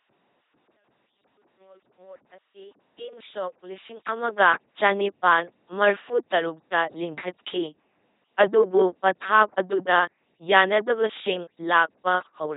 international rugby football ꯕꯣꯔꯗ ꯑꯁꯤ ꯏꯪ ꯁꯣꯛ ꯂꯤꯁꯤꯡ ꯑꯃꯒ ꯆꯅꯤꯄꯥꯟ ꯃꯔꯐꯨꯇꯔꯨꯛꯇ ꯂꯤꯡꯈꯠꯈꯤ, ꯑꯗꯨꯕꯨ ꯄꯊꯥꯞ ꯑꯗꯨꯗ ꯌꯥꯅꯗꯕꯁꯤꯡ ꯂꯥꯛꯄ